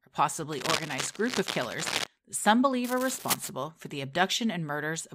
or possibly organized group of killers that some believe are responsible for the abduction and murders of